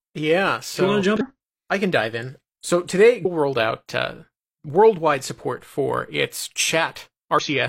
Yeah. So, do you want to jump I can dive in. So today, rolled out uh, worldwide support for its chat RCS